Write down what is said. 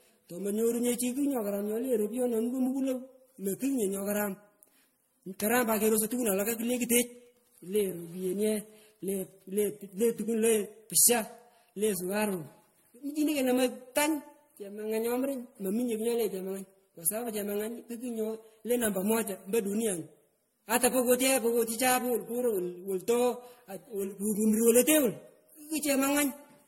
tomonyorunye chi kung nyokaram nyole ropuyon nyonukoi mkuloi mokugh nye nyokaram nyole ropuyon nyonukoi mkuloi mokugh nye nyokaram, karam pat kerosoi tukun walak kulekutech chule ropuyen ye, le le tukun le pusha le sukarun muchini kenomoi tany chemangany nyo muronsi mominye kugh nyole chamangany kwa sapu chemangany kukugh nyole nampa macha mpo dunia lowur ata pokot yaah pokotichae po woluporo wolu wolto wolu kurimrim wolete wolu kuchemangany